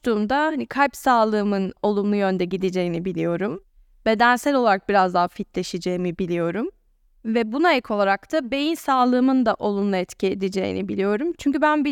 koştuğumda hani kalp sağlığımın olumlu yönde gideceğini biliyorum. Bedensel olarak biraz daha fitleşeceğimi biliyorum. Ve buna ek olarak da beyin sağlığımın da olumlu etki edeceğini biliyorum. Çünkü ben